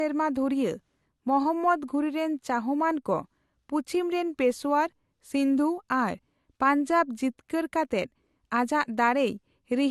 ᱥᱮᱨᱢᱟ ᱫᱷᱨᱤᱭᱟᱹ ᱢᱚᱦᱚᱢᱢᱚᱫ ᱜᱷᱩᱨᱤ ᱨᱮᱱ ᱪᱟᱦᱢᱟᱱ ᱠᱚ ᱯᱩᱪᱷᱤᱢ ᱨᱮᱱ ᱯᱮᱥᱳᱣᱟᱨ, ᱥᱤᱱᱫᱷᱩ ᱟᱨ ᱯᱟᱧᱡᱟᱵᱽ ᱡᱤᱛᱠᱟᱹᱨ ᱠᱟᱛᱮᱫ ᱟᱡᱟᱜ ᱫᱟᱲᱮᱭ ᱨᱤᱦᱤᱴ